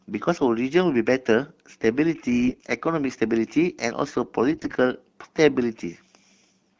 because our region will better stability economic stability and also political stability